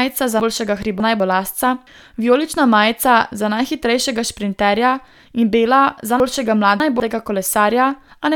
majica za najboljšega hribolazca, vijolična majica za najhitrejšega šprinterja in bela za najboljšega mladega kolesarja, a